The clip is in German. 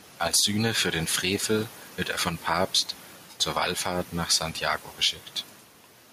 Als Sühne für den Frevel wird er vom Papst zur Wallfahrt nach Santiago geschickt.